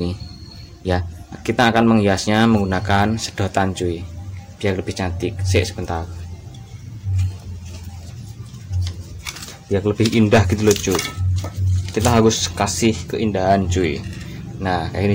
Ya, kita akan menghiasnya menggunakan sedotan cuy biar lebih cantik. Sik sebentar. Biar lebih indah gitu loh cuy. Kita harus kasih keindahan cuy nah kayak ini